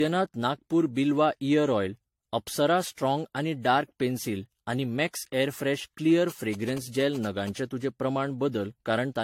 Nagpur Bilwa ear oil, Apsara strong आनी dark pencil आनी max airfresh clear fragrance gel नगांचें तुजें प्रमाण बदल कारण